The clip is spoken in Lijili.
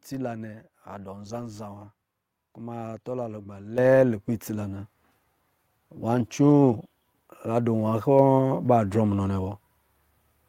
itsi la adɔ̄ nza-nza wa kuma atɔ lagba iɛ wa lukpɛ itsi lana nwaa coo a dɔ̄ nwa kɔ̄ ba drɔ munɔ nnɛ bɔ,